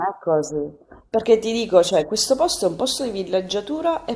è così. Perché ti dico, cioè, questo posto è un posto di villeggiatura,